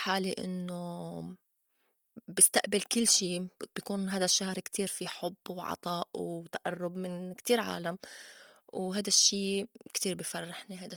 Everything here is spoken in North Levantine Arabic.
حالي إنّو بستئبل كل شي بكون هيدا الشّهر كتير في حب وعطاء وتئرُّب من كتير عالم وهيدا الشّي كتير بي فرّحني هيدا